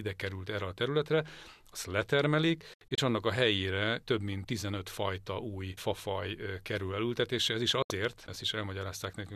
ide került erre a területre, azt letermelik, és annak a helyére több mint 15 fajta új fafaj kerül elültetésre. Ez is azért, ezt is elmagyarázták